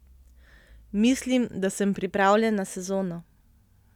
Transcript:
Mislim, da sem pripravljen na sezono.